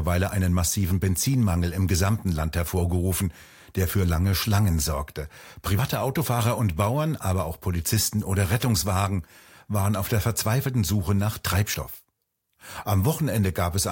mittlerweile einen massiven Benzinmangel im gesamten Land hervorgerufen, der für lange Schlangen sorgte. Private Autofahrer und Bauern, aber auch Polizisten oder Rettungswagen waren auf der verzweifelten Suche nach Treibstoff. Am Wochenende gab es